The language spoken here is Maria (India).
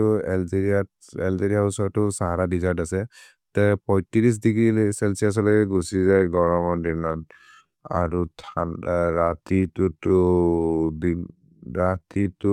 Algeria, Algeria also तु Sahara desert असे, ते तीस पाँच देग्री चेल्चिउस् लगे गुसि जये गरम् होइ दिनत्, अरु थन्द, रति तु तु दिम्, रति तु